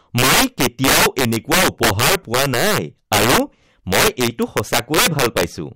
মই কেতিয়াও এনেকুৱা উপহাৰ পোৱা নাই আৰু মই এইটো সঁচাকৈয়ে ভাল পাইছো